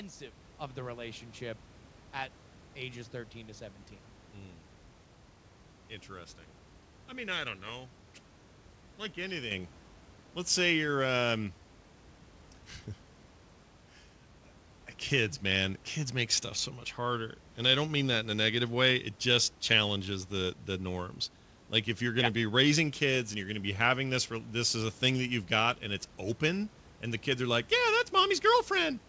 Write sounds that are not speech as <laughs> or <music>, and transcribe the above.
defensive of the relationship at ages 13 to 17. Mm. Interesting. I mean, I don't know. <laughs> like anything, let's say you're um <laughs> kids, man. Kids make stuff so much harder. And I don't mean that in a negative way. It just challenges the the norms. Like if you're going to yeah. be raising kids and you're going to be having this this is a thing that you've got and it's open and the kids are like, "Yeah, that's mommy's girlfriend."